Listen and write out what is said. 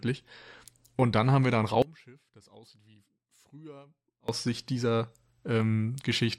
deutlich. Und dann haben wir da ein Raumschiff, aus Sicht dieser ähm, Geschichte,